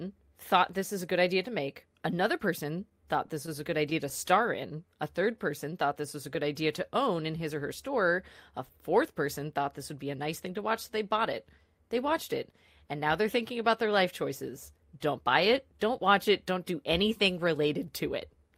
thought this is a good idea to make, another person thought this was a good idea to star in, a third person thought this was a good idea to own in his or her store, a fourth person thought this would be a nice thing to watch, so they bought it. They watched it, and now they're thinking about their life choices. Don't buy it, don't watch it, don't do anything related to it.